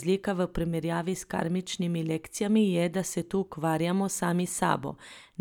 razlika v primerjavi s karmičnimi lekcijami je, da se tu ukvarjamo sami s sabo,